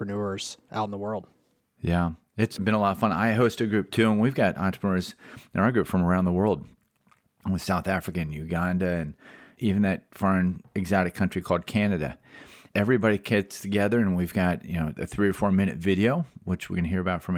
entrepreneurs out in the world. Yeah. It's been a lot of fun. I host a group too, and we've got entrepreneurs in our group from around the world with South Africa and Uganda and even that foreign exotic country called Canada. Everybody gets together and we've got, you know, a three or four minute video, which we're going to hear about from